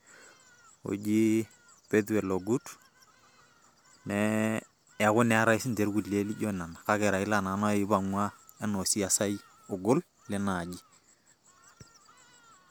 oji bethel ogut, neeku eetae naa kulie naijo nena, kake raila naa oipangua anaa olong leina aji.